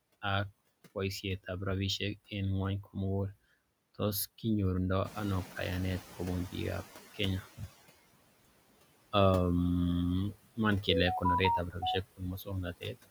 ak boisietab rabisiek en ng'wony komugul, tos kinyorundo ano kayanet kobun biikab kenya? Iman kele konoret ab rabishek kobun muswaknatet